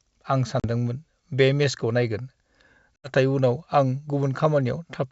आं सानदोंमोन बे मेचखौ नायगोन, नाथाय उनाव आं गुबुन खामानियाव